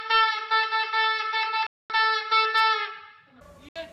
Jedź